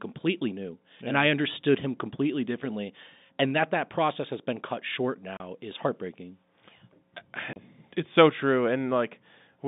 completely new. Yeah. And I understood him completely differently. And that that process has been cut short now is heartbreaking. It's so true. And like,